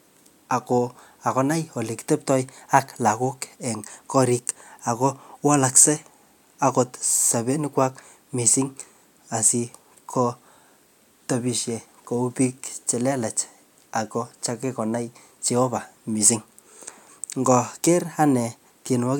Ako akonai ole kiteptoi ak lagok eng korik ako walaksei akot sabenik kwak missing asikotebisie kou biik che lelach, ako chekikonai Jehovah missing. Ngaker ane tienwogik